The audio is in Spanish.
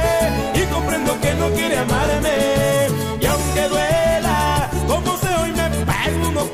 y comprendo que no quiere amarme. Y aunque duela, como se hoy me pego unos